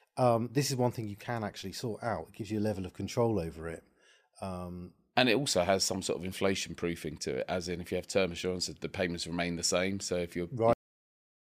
um, this is one thing you can actually sort out. It gives you a level of control over it. Um, and it also has some sort of inflation proofing to it, as in if you have term assurance, the payments remain the same. So if you, right.